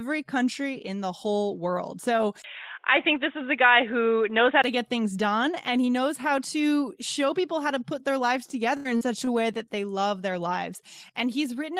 every country in the whole world. So I think this is a guy who knows how to get things done and he knows how to show people how to put their lives together in such a way that they love their lives. And he's written